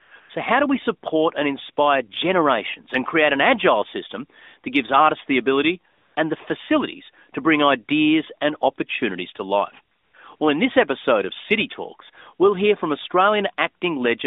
So, how do we support and inspire generations and create an agile system that gives artists the ability and the facilities to bring ideas and opportunities to life? Well, in this episode of City Talks, we'll hear from Australian acting legend